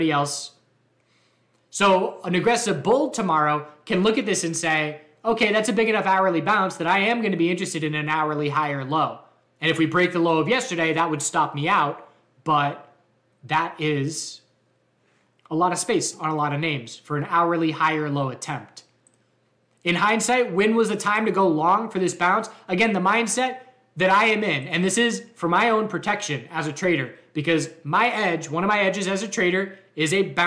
else. So an aggressive bull tomorrow can look at this and say, okay, that's a big enough hourly bounce that I am going to be interested in an hourly higher low. And if we break the low of yesterday, that would stop me out. But that is a lot of space on a lot of names for an hourly high or low attempt. In hindsight, when was the time to go long for this bounce? Again, the mindset that I am in, and this is for my own protection as a trader, because my edge, one of my edges as a trader, is a bounce